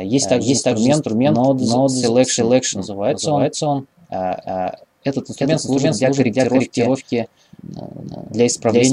Э, есть также инструмент Node Selection, называется он. Э, этот инструмент служит для корректировки, э, для